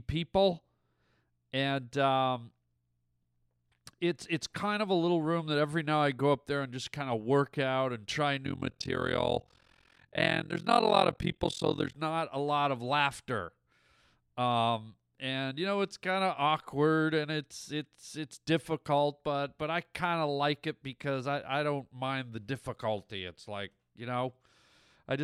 people. And um, it's it's kind of a little room that every now I go up there and just kind of work out and try new material. And there's not a lot of people, so there's not a lot of laughter. Um, and you know it's kind of awkward and it's it's it's difficult, but but I kind of like it because I I don't mind the difficulty. It's like you know I